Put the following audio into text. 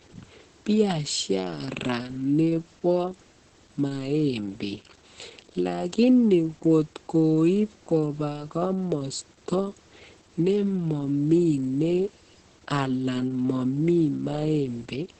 biashara nebo maembe, lakini kot koib kobaa komosto nemomine anan momii maembe